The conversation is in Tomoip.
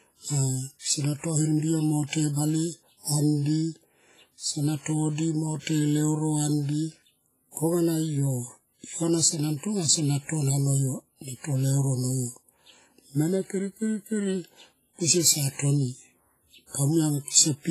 pe sana to her mbi yo mo toi e bale ondi sana to di mo te e leuro andi konga na yo. Kona sona tonga sona to nanoyo sona to leuro no yo. Mene kerekere kusier sa toni kamui anga ku sepi